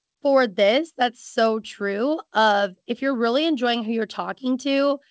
for this that's so true of if you're really enjoying who you're talking to,